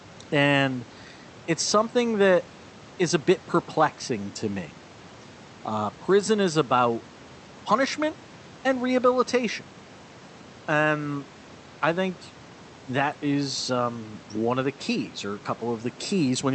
And it's something that is a bit perplexing to me. Uh, prison is about punishment and rehabilitation. And I think that is um, one of the keys or a couple of the keys when